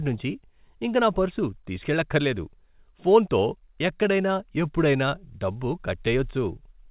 నుంచి ఇక నా పర్సు తీసుకెళ్లక్కర్లేదు. ఫోన్తో ఎక్కడైనా ఎప్పుడైనా డబ్బు కట్టెయ్యొచ్చు.